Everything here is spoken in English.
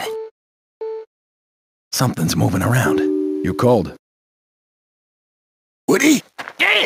Something's moving around. You called. Woody?